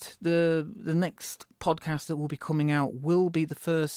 the the next podcast that will be coming out will be the first